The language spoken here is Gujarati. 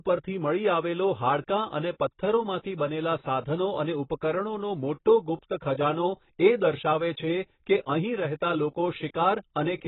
પરથી મળી આવેલો હાડકાં અને પથ્થરોમાંથી બનેલા સાધનો અને ઉપકરણોનો મોટો ગુપ્ત ખજાનો એ દર્શાવે છે કે અહીં રહેતા લોકો શિકાર અને